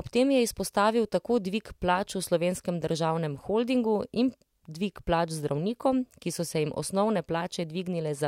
Ob tem je izpostavil tako dvig plač v Slovenskem državnem holdingu in dvig plač zdravnikom, ki so se jim osnovne plače dvignile za